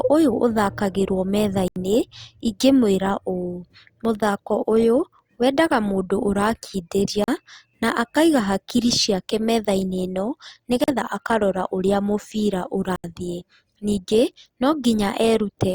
ũyũ ũthakagĩrwo methainĩ, ingĩmwĩra ũũ, mũthako ũyũ wendaga mũndũ ũrakindĩria na akaiga hakiri ciake metha-inĩ ĩno nĩ getha akarora ũrĩa mũbira ũrathiĩ. Ningĩ , no nginya erute